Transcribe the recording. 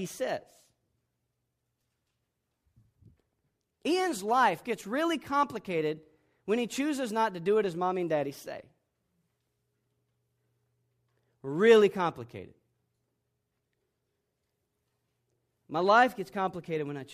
says. Ian's life gets really complicated when he chooses not to do it as mommy and daddy say. Really complicated. My life gets complicated when I